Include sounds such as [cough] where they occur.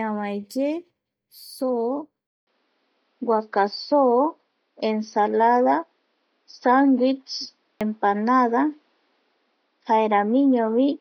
ñavaeye soo, guaka soo, [noise] ensalada empanada jaeramiñovi